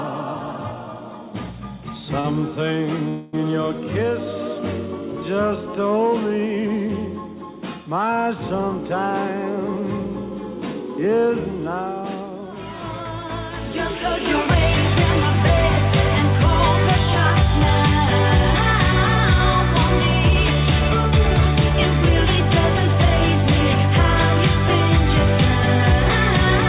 somehow. Something in your kiss just told me my sometime is now. Just cause you're